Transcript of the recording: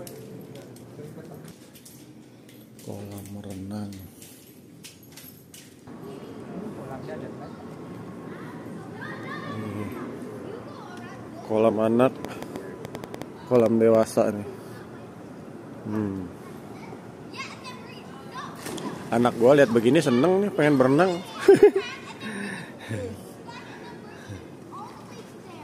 kolam renang ini iya. kolam anak kolam dewasa nih hmm anak gue lihat begini seneng nih pengen berenang